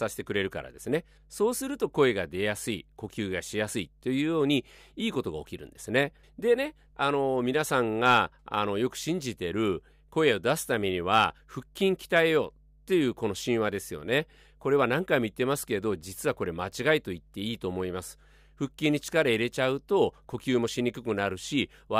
させてくれるからですねそうすると声が出やすい呼吸がしやすいというようにいいことが起きるんですねでねあの皆さんがあのよく信じてる声を出すためには腹筋鍛えようっていうこの神話ですよねこれは何回も言ってますけど実はこれ間違いと言っていいと思います腹筋に力入れちゃうと呼吸もしにくくなるし